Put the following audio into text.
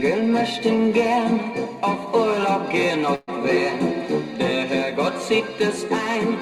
möchten gern auf Urlaub gehen und werden. Der Herrgott sieht es ein,